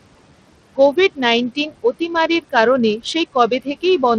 Covid nineteen অতিমারীর কারণে সেই কবে থেকেই বন্ধ।